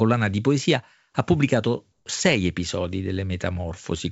collana di poesia, ha pubblicato sei episodi delle Metamorfosi